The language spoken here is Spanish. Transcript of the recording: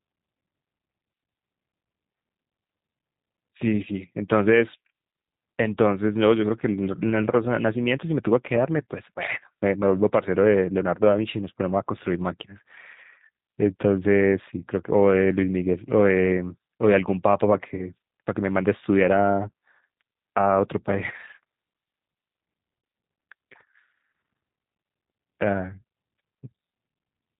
sí, sí. Entonces, entonces, no, yo creo que en el- en el Renacimiento, si me tuvo que quedarme, pues bueno, me, me vuelvo parcero de Leonardo da Vinci y nos ponemos a construir máquinas. Entonces, sí, creo que, o de Luis Miguel, o de, o de algún papa para que, para que me mande a estudiar a, a otro país.